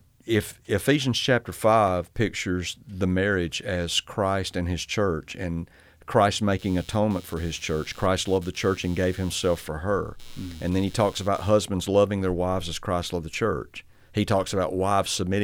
if Ephesians chapter five pictures the marriage as Christ and His church, and Christ making atonement for his church. Christ loved the church and gave himself for her. Mm. And then he talks about husbands loving their wives as Christ loved the church. He talks about wives submitting